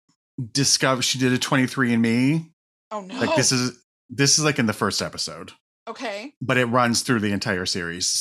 discovered she did a 23 andme Oh no. Like this is this is like in the first episode. Okay. But it runs through the entire series. So